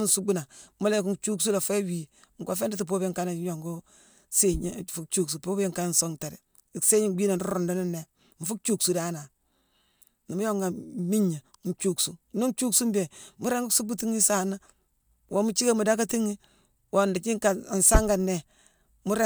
mu yicck njuuksu la foo iwii. Ngoo féé ndiiti boobiyone kani iyongu sééyigna-ifu-juucksu. Boobiyone kane nsuungh nthéé déé. Ya sééyigne mbiine nangh nruu ruunduni nnéé, nfuu juucksu danane. Mu yongu ghi an mmiigna, njuuksu. Nii njuucksu mbéé, mu ringi suukbutu ghi isaana, woo mu jiické mu dakati ghi, woo ndiithi nkane an sanga nnéé, mu